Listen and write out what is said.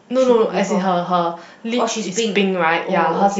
no no as in her her lip is pink right ya hers